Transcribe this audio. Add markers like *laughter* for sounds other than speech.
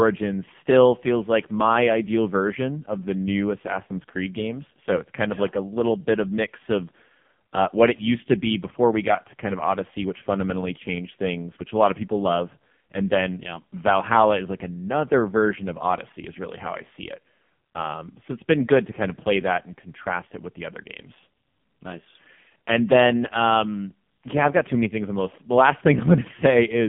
Origins still feels like my ideal version of the new Assassin's Creed games. So it's kind of yeah. like a little bit of mix of uh, what it used to be before we got to kind of Odyssey, which fundamentally changed things, which a lot of people love. And then yeah. Valhalla is like another version of Odyssey, is really how I see it. Um, so it's been good to kind of play that and contrast it with the other games. Nice. And then, um, yeah, I've got too many things on the list. The last *laughs* thing I'm going to say is,